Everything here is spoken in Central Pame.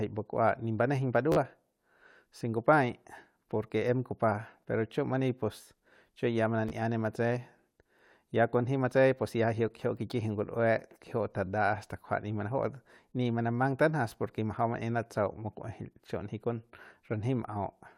pu kua nip mbanejeiñ mburua si ngupaiy porke em kupa pero chu many pues chu ya manan'ia ne matse ya kon nji matse ya jiuk kijiu'u kikiji ngul'ue kijiu tadaa asta kjua nip manaju'u nip manamang tanjas porke majau manaey manatsau muku'uejeil chu nji kunju ranji m'au